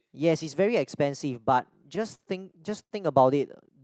yes it's very expensive but just think just think about it